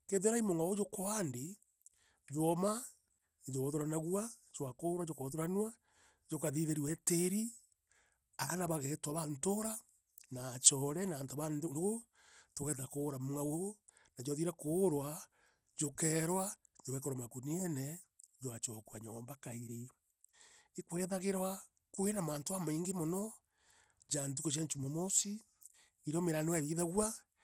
Kethira i mung'ao jukuaandi, jwoma ijwothuranagua, jwakurwa, jukoothuranua, jukathiithirua itiiri, aana bageetwa ba ntuura na achoore, na antu ba nthiguru, tugeeta kuura mungao, na jwathirua kuurwa, jukeerwa, jugeekerwa makuniene, jwachokua nyoomba kairi. Ikwethagirwa kwina maantu aamaingi mono, ja ntuku cia jumamosi, irio mirano eethithagua,